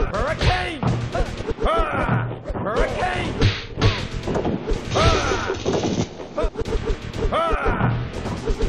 Hurricane!